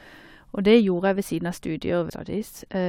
Og det gjorde jeg ved siden av studier Studies